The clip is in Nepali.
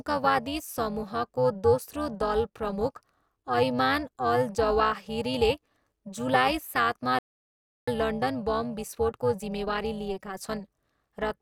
आतङ्कवादी समूहको दोस्रो दलप्रमुख अयमान अल जवाहिरीले जुलाई सातमा लन्डन बम विस्फोटको जिम्मेवारी लिएका छन् र